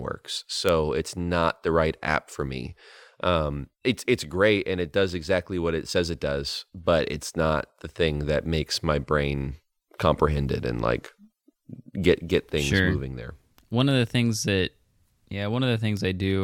works. So it's not the right app for me. Um, it's it's great and it does exactly what it says it does, but it's not the thing that makes my brain comprehend it and like get get things sure. moving there. One of the things that yeah, one of the things I do